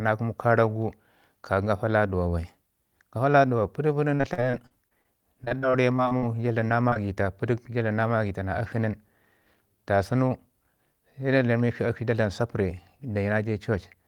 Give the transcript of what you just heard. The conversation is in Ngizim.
mi na kəma karak gu ka ki kafa laduwa bai, gaf laduwa pədək- pədək na tla nin na daureu mamau ja dlam na magita pədək ja dlam na magita na akshi nin da sunu sai na ramik shi akshi nda dlam sapərə jayi na ja i church,